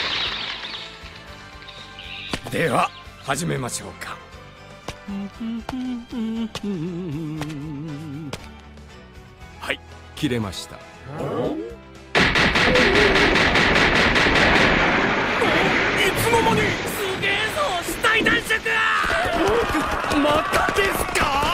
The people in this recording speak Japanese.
では始めましょうかはい切れましたいつの間にすげえぞ死体男爵またですか